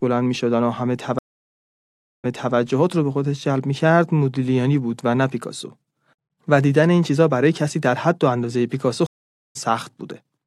بلند میشدن و همه توجهات رو به خودش جلب میکرد مودلیانی بود و نه پیکاسو. و دیدن این چیزا برای کسی در حد و اندازه پیکاسو سخت بوده.